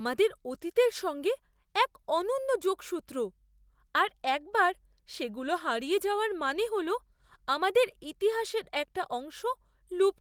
আমাদের অতীতের সঙ্গে এক অনন্য যোগসূত্র, আর একবার সেগুলো হারিয়ে যাওয়ার মানে হল আমাদের ইতিহাসের একটা অংশ লুপ্ত